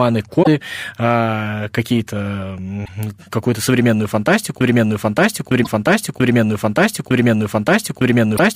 романы, комиксы, э, какие-то какую-то современную фантастику, отечественной